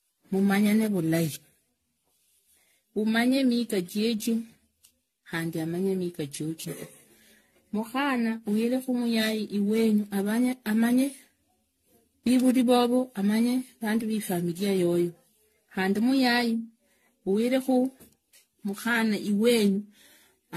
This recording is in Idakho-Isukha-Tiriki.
mumonyane vulai. amanye miga jeje khandi amandi miga jojo. mukhana uhive muyai iwenyu amanye vivuri vovo. amanye vaidu vifamilia yoyo. khandi muyai uhire mukhana iwinyu